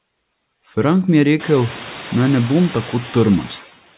Frank mi je rekel, naj ne bom tako trmast.